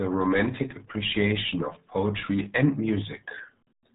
a romantic appreciation of poetry and music.